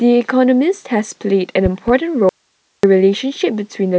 the economist has played an important role the relationship between the